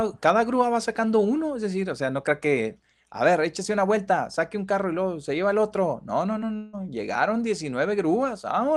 cada grúa va sacando uno, es decir, o sea, no creo que a ver, échese una vuelta, saque un carro y luego se lleva el otro. No, no, no, no. Llegaron 19 grúas, vámonos